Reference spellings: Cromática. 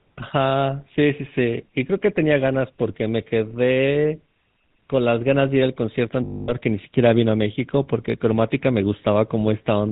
Ajá, sí, sí, sí. Y creo que tenía ganas porque me quedé. con las ganas de ir al concierto anterior que ni siquiera vino a México porque Cromática me gustaba como esta onda